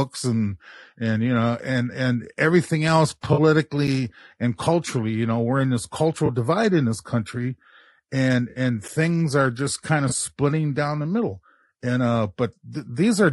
books and and you know and and everything else politically and culturally, you know, we're in this cultural divide in this country and and things are just kind of splitting down the middle. And uh but th- these are